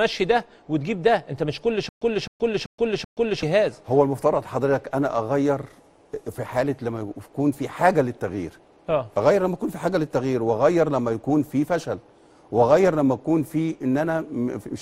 تمشي ده وتجيب ده انت مش كل جهاز هو المفترض حضرتك انا اغير في حاله لما يكون في حاجه للتغيير آه. اغير لما يكون في حاجه للتغيير واغير لما يكون في فشل وغير لما اكون في ان انا